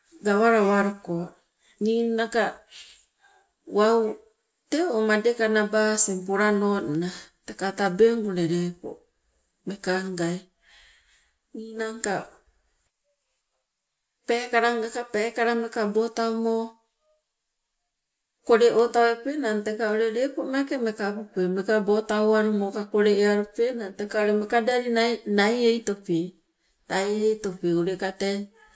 gawalawa luko. Ningnaka wau tee madeka naba asing polanonna teka tabeng ule lepo mekangai, ninangka peekalangaka peekala mekabotaumo koleotawepenang teka ule lepo mekabupe mekabo tauwalumo ka kole epenang teka ule mekadali naieitope, taieitope uleka tee